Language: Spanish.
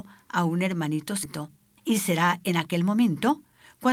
a un hermanito sediento. Y será en aquel momento cuando